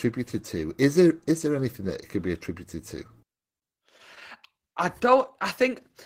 attributed to? Is there is there anything that it could be attributed to? I don't. I think